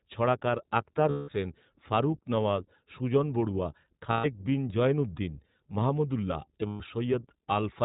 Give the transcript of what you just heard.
ছড়াকার আখতার হুসেন, ফারুক নওয়াজ, সুজন বড়ূয়া, খালেক বিন জয়েনউদ্দিন, মাহমুদউল্লাহ এবং সৈয়দ আল